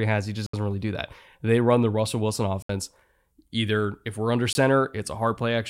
he has, he just doesn't really do that. They run the Russell Wilson offense. Either if we're under center, it's a hard play action